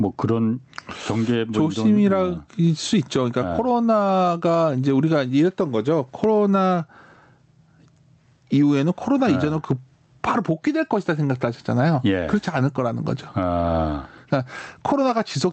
뭐 그런 경계 뭐 조심이랄 할수 있죠. 그러니까 네. 코로나가 이제 우리가 이랬던 거죠. 코로나 이후에는 코로나 네. 이전은 그 바로 복귀될 것이다 생각도 하셨잖아요. 예. 그렇지 않을 거라는 거죠. 아. 그러니까 코로나가